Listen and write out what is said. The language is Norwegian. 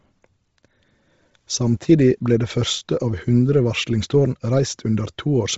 Samtidig ble det første av 100 varslingstårn reist under